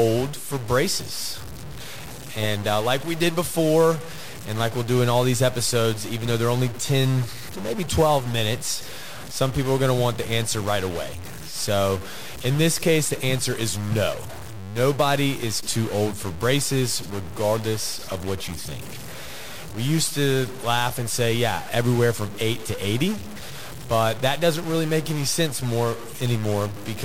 old for braces? And uh, like we did before, and like we'll do in all these episodes, even though they're only 10 to maybe 12 minutes, some people are going to want the answer right away. So in this case, the answer is no. Nobody is too old for braces, regardless of what you think. We used to laugh and say, yeah, everywhere from 8 to 80. But that doesn't really make any sense more anymore because